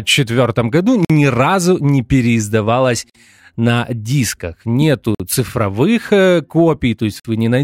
1964 году, ни разу не переиздавалась на дисках. Нету цифровых э, копий, то есть вы не